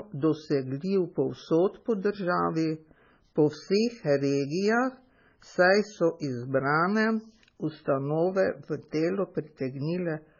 dosegljiv povsod po državi, po vseh regijah, saj so izbrane ustanove v delo pritegnile